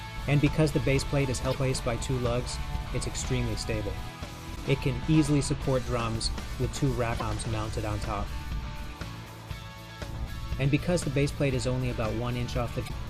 And because the bass plate is held place by two lugs, it's extremely stable. It can easily support drums with two rack toms mounted on top. And because the bass plate is only about one inch off the